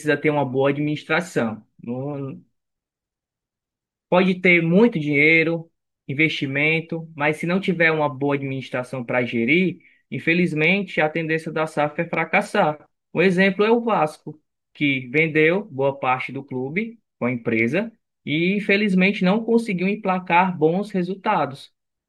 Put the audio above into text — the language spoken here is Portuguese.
ter uma boa administração. Não- Pode ter muito dinheiro, investimento, mas se não tiver uma boa administração para gerir, infelizmente a tendência da SAF é fracassar. Um exemplo é o Vasco, que vendeu boa parte do clube com a empresa e infelizmente não conseguiu emplacar bons resultados